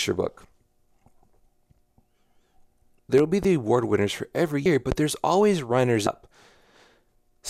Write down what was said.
book. There will be the award winners for every year, but there's always runners up.